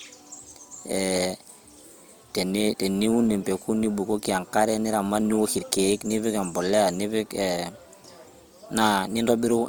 teniun empeku nibukoki enkare niramat niwosh irkeek, nipik empolea, nipik naa nintobiru